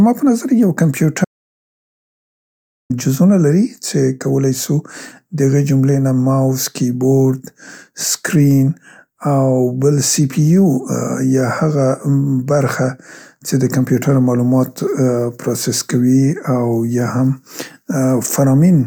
زما په نظر یو کمپیوټر جزونه لري څې کولای سو د هغې جملې نه موس، کیبورد، سکرین او بل سي پي او یا هغه برخه څې د کمپیوټر معلومات پروسس کوي او یا هم فرامین